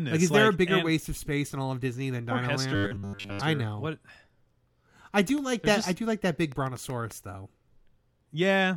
Like, is like, there a bigger waste of space in all of Disney than Dinoland? Hester and Port like, Chester. I know. What? I do like They're that. Just... I do like that big brontosaurus though. Yeah,